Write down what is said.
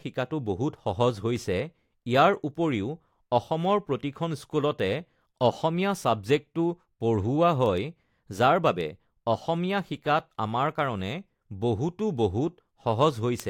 শিকাটো বহুত সহজ হৈছে ইয়াৰ উপৰিও অসমৰ প্ৰতিখন স্কুলতে অসমীয়া ছাবজেক্টটো পঢ়ুওৱা হয় যাৰ বাবে অসমীয়া শিকাত আমাৰ কাৰণে বহুতো বহুত সহজ হৈছে